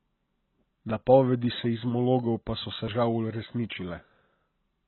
Napovedi seizmologov pa so se žal uresničile.